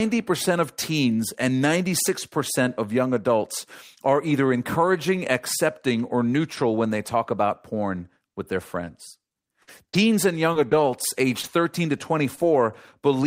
90% of teens and 96% of young adults are either encouraging, accepting, or neutral when they talk about porn with their friends. Teens and young adults aged 13 to 24 believe